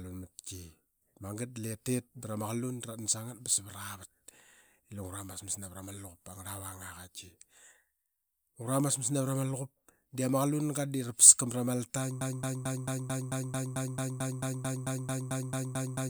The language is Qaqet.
qalun matki. Dep magat dlip tit brama qalun draran snagat ba savara vat i lungra masmmas navrama luqup angra vanga. Qaitki. Lungra ma smas navrama luqup de ama qalunga de ra paska mrama itaing